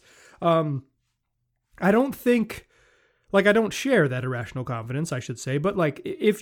Um, I don't think like I don't share that irrational confidence, I should say, but like if